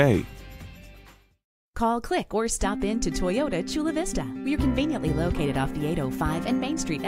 today. Call, click, or stop in to Toyota Chula Vista. We are conveniently located off the 805 and Main Street